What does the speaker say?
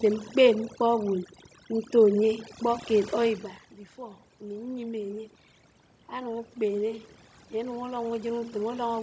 mkpéb mkpó wúón n̄tò ányé, mkpó kéd or íbá before ámi ñyimé ànyè, ánũn ákpéné ànyé nùñ álóñ àjénùtón, àlóñ